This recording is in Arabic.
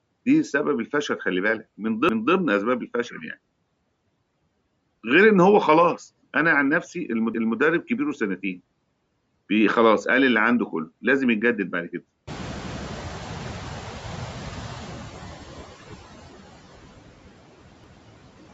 دي سبب الفشل خلي بالك من ضمن اسباب الفشل يعني غير ان هو خلاص انا عن نفسي المدرب كبيره سنتين بي خلاص قال اللي عنده كله لازم يتجدد بعد كده